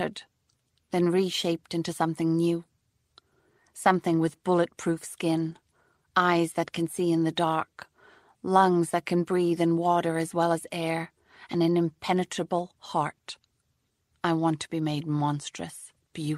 then reshaped into something new. Something with bulletproof skin, eyes that can see in the dark, lungs that can breathe in water as well as air, and an impenetrable heart. I want to be made monstrous,